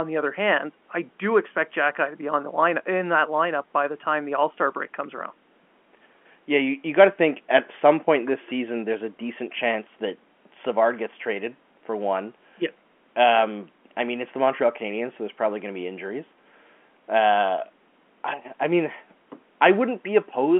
the other hand, I do expect Xhekaj to be on the line in that lineup by the time the All Star break comes around. Yeah, you, you got to think at some point this season, there's a decent chance that Savard gets traded for one. Yeah. Um, I mean, it's the Montreal Canadiens, so there's probably going to be injuries. Uh, I, I mean, I wouldn't be opposed